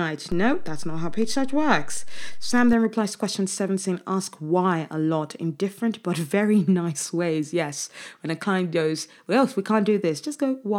No, that's not how paid search works. Sam then replies to question 17 ask why a lot in different but very nice ways. Yes, when a client goes, well, we can't do this, just go,